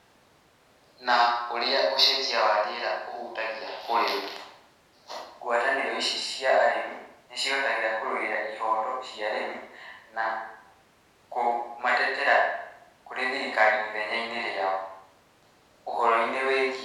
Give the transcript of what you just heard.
na ũrĩa ũcenjia wa rĩera ũhutagia ũrĩmi, ngwatanĩro ici cia arĩmi nĩ cihotagĩra kũrũĩra ihoto cia arĩmi, na kũmatetera kũrĩ thirikari ithenya-inĩ rĩao, ũhoro-inĩ wĩgiĩ